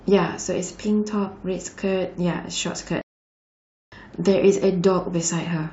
ya so it's pink top red skirt ya short skirt there is a dog beside her